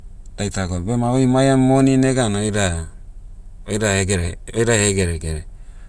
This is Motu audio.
daitaga bema oi maiam moni neganai oida- oida hegere- oida hegeregere.